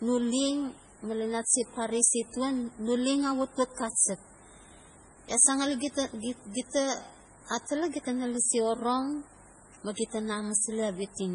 no leng malen ya ta se pare setavan no leng awatwat xachep, ya san ngali gita gita atala gita na lasi orong ma gita na amusili abia